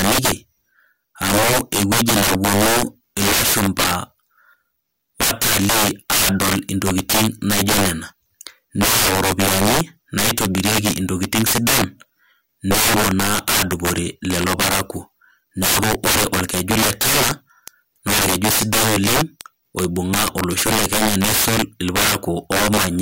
nataniki amu ewueji naponu ilashumba watalii adol intokitin naijo nena neyau iropiyiani naitobirieki ntokitin sidan nepuo naa adupore lelo parakwo neeku ore okeju letana naa orkeju sidai oleng oibunga olosho lekenya neisul irparkwo omanya